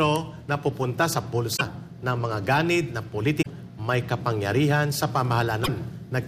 napupunta sa bulsa ng mga ganid na politikong may kapangyarihan sa pamahalaan. one,